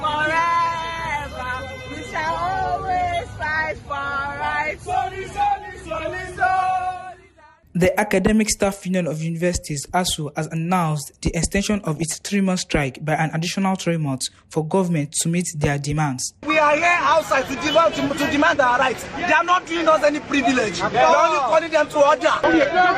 for us. The Academic Staff Union of Universities, ASUU, has announced the extension of its three-month strike by an additional three months for government to meet their demands. We are here outside to, develop, to, to demand our rights. They are not giving us any privilege. We are only calling them to order.